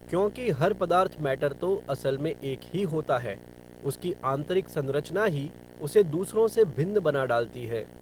क्योंकि, हर पदार्थ मैटर तो, असल में एक ही होता है, उसकी आंतरिक संरचना ही, उसे दूसरों से भिन्न बना डालती है